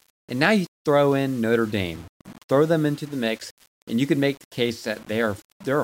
And now you throw in Notre Dame, throw them into the mix, and you can make the case that they are there are